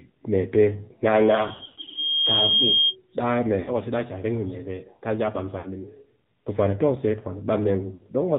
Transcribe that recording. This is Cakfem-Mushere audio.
mee pee ngaa ngaa, ka ku mee lokaci ɗaa ki a reng yi mee pe taa mbam san ɗi muw. Ku kwan a tong se ɓe kwan a ɓam mee ngu, don mwase